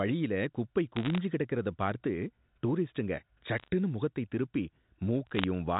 வழியில குப்பை குவிஞ்சு கிடக்கிறத பார்த்து டூரிஸ்டுங்க சட்டுனு முகத்தை திருப்பி மூக்கையும்